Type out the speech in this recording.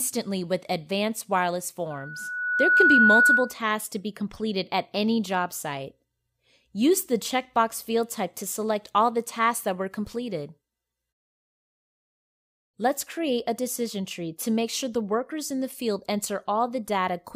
instantly with advanced wireless forms. There can be multiple tasks to be completed at any job site. Use the checkbox field type to select all the tasks that were completed. Let's create a decision tree to make sure the workers in the field enter all the data